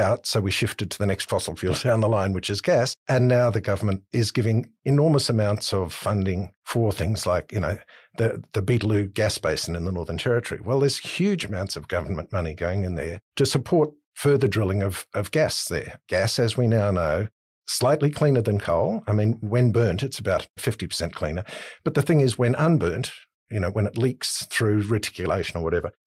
out. So we shifted to the next fossil fuel down the line, which is gas. And now the government is giving enormous amounts of funding for things like, you know, the, the Beetaloo gas basin in the Northern Territory. Well, there's huge amounts of government money going in there to support further drilling of, of gas there. Gas, as we now know, slightly cleaner than coal. I mean, when burnt, it's about 50% cleaner. But the thing is, when unburnt, you know, when it leaks through reticulation or whatever,